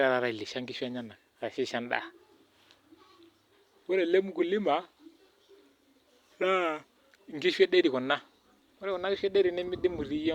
taata ailisha inkishu enyenak arashu aisho endaa ore ele mkulima naa inkishu e dairy kuna ore kuna kishu e dairy nemidimu tiiyie